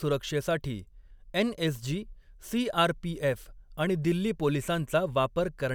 सुरक्षेसाठी NSG., CRPF. आणि दिल्ली पोलिसांचा वापर